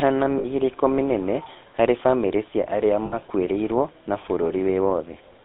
na mĩgirĩko mĩnene harĩ bamĩri cia arĩa makuĩrĩirwo na bũrũri wĩ wothe